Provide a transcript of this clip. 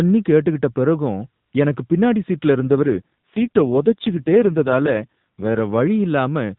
பண்ணி கேட்டுகிட்ட பிறகும் எனக்கு பின்னாடி சீட்டுல இருந்தவரு சீட்டை உதைச்சிகிட்டே இருந்ததால வேறவழி இல்லாம